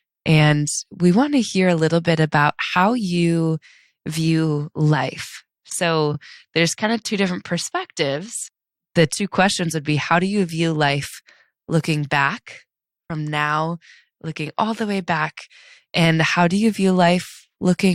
And we want to hear a little bit about how you view life. So there's kind of two different perspectives. The two questions would be how do you view life looking back from now, looking all the way back, and how do you view life looking